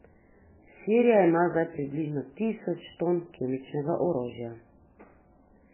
Sirija ima zdaj približno tisoč ton kemičnega orožja.